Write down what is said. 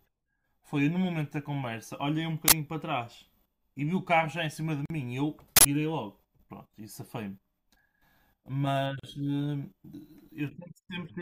foi no momento da conversa, olhei um bocadinho para trás e vi o carro já em cima de mim e eu virei logo. Pronto, isso safei-me. Mas eh, eu tento sempre ter